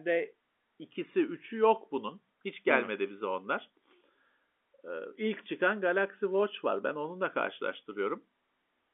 bende ikisi üçü yok bunun. Hiç gelmedi Hı. bize onlar. Ee, ilk çıkan Galaxy Watch var. Ben onunla karşılaştırıyorum.